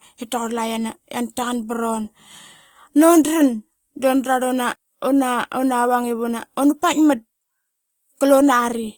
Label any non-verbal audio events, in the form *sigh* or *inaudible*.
dapqurl la yana taqan prun. Nanu dran dunrarl *hesitation* una, una una vang ip una paitmat gal unari